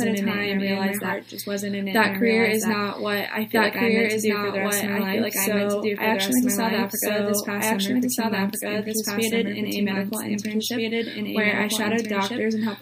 at a time and my heart just wasn't in it and I realized that that career is not what I feel like I'm meant to do for the rest of my life. So I actually went to South Africa this past summer for two months and participated in a medical internship